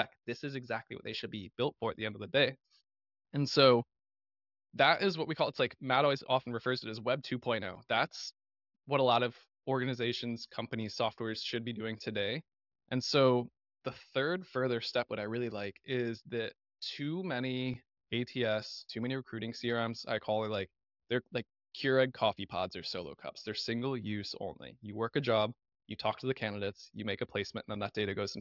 tech, this is exactly what they should be built for at the end of the day. And so that is what we call it's like Matt always often refers to it as Web 2.0. That's what a lot of organizations, companies, softwares should be doing today. And so the third further step, what I really like is that too many ATS, too many recruiting CRMs, I call it like they're like Keurig coffee pods or solo cups. They're single use only. You work a job, you talk to the candidates, you make a placement, and then that data goes into